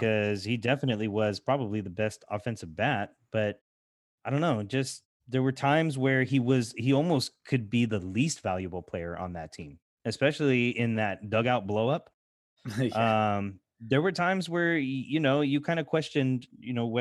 because he definitely was probably the best offensive bat. But I don't know, just there were times where he was he almost could be the least valuable player on that team, especially in that dugout blowup. yeah. Um, there were times where you know you kind of questioned you know